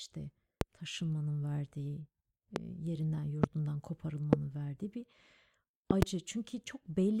işte taşınmanın verdiği, e, yerinden yurdundan koparılmanın verdiği bir acı. Çünkü çok belli